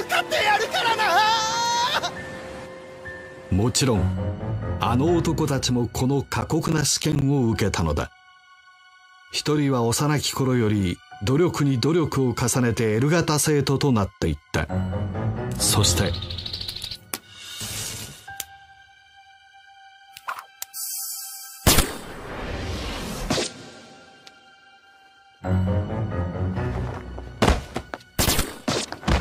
ってやるからなもちろんあの男たちもこの過酷な試験を受けたのだ一人は幼き頃より努力に努力を重ねて L 型生徒となっていったそして